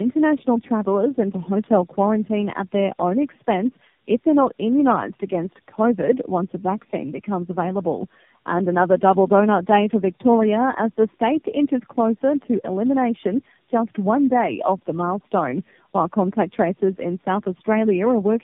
international travellers into hotel quarantine at their own expense if they're not immunised against COVID once a vaccine becomes available. And another double donut day for Victoria as the state inches closer to elimination just one day off the milestone, while contact tracers in South Australia are working